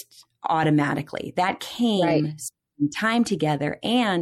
automatically, that came. Right time together and